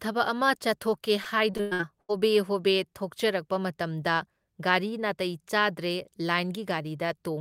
ꯊꯕꯛ ꯑꯃ ꯆꯠꯊꯣꯛꯀꯦ ꯍꯥꯏꯗꯨꯅ ꯍꯣꯕꯦ ꯍꯣꯕꯦ ꯊꯣꯛꯆꯔꯛꯄ ꯃꯇꯝꯗ ꯒꯥꯔꯤ ꯅꯥꯇꯩ ꯆꯥꯗ꯭ꯔꯦ ꯂꯥꯏꯟꯒꯤ ꯒꯥꯔꯤꯗ